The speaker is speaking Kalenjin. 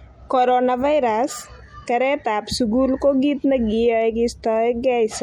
Coronavirus:keretab sukul ko kit nekiyoe kistoenge